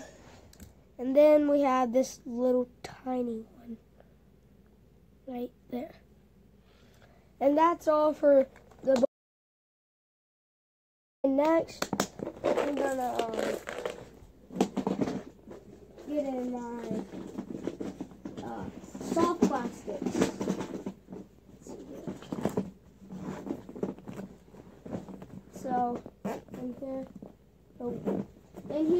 And then we have this little tiny right there. And that's all for the And next, I'm gonna um, get in my uh, soft plastics. So, in here, oh, in